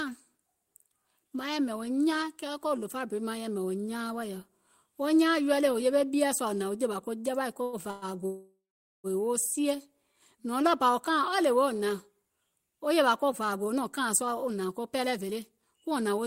mìŋ naŋ yɛ̀mɛ̀ wo nyaaŋ kɛɛ ko lofà bridge maŋ yɛ̀mɛ̀ wo nyaaŋ wɛɛ̀ yɔ, wo nyaaȧŋ ready wò hnȧŋ jòwà ko jawaì ko vȧȧ gòì woo sie, nɔ̀ɔŋ ɗɔɔ bȧ wò kaȧìŋ all the way wo hnȧŋ wo yèwȧ ko vȧȧ gòì wo hnȧŋ wo nɔ̀ŋ kȧȧìŋ sùȧ wo hnȧŋ ko pɛlɛ village kuŋ wò hnȧŋ wo